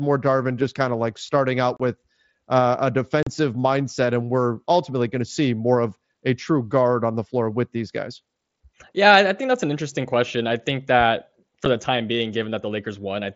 more Darvin just kind of like starting out with uh, a defensive mindset, and we're ultimately going to see more of a true guard on the floor with these guys? Yeah, I think that's an interesting question. I think that for the time being, given that the Lakers won, I